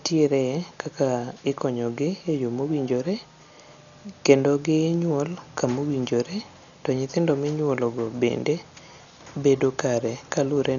nitiere kaka ikonyogi e yo mowinjore kendo ginyuol kama owinjore to nyithindo minyuologo bende bedo kare kaluwre